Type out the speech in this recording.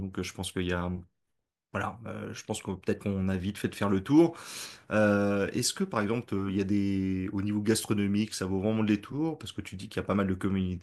donc heu, je pense qu'il y a Voilà, euh, je pense que peut-être qu'on a vite fait de faire le tour. Euh, est-ce que par exemple, euh, il y a des, au niveau gastronomique, ça vaut vraiment le détour? Parce que tu dis qu'il y a pas mal de communautés